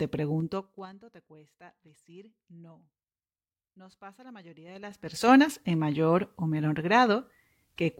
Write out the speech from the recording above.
te pregunto cuánto te cuesta decir no. Nos pasa a la mayoría de las personas, en mayor o menor grado, que